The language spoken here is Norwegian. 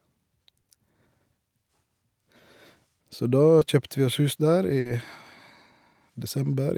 Så da kjøpte vi oss hus der i desember